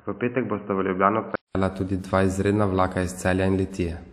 V petek bosta v Ljubljano peljala tudi dva izredna vlaka iz Celja in Litije.